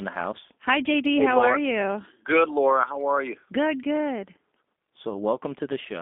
in the house. Hi, JD. Hey, how Laura. are you? Good, Laura. How are you? Good. Good. So, welcome to the show.